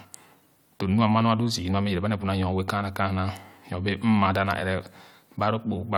lo nu ama nɔa alo zümu a mɛ yere ba ne bu na nyoue kaana kaana. nyo bee mma dana ɛrɛ ba loo kpu gbag